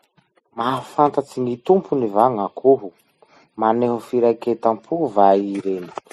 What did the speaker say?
Mahafantatsy gny tompony va gn'akoho? Maneho firaketam-po va ii reo?